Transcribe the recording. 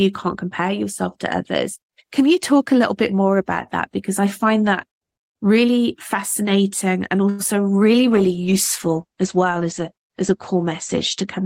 You can't compare yourself to others. Can you talk a little bit more about that? Because I find that really fascinating and also really, really useful as well as a, as a core message to come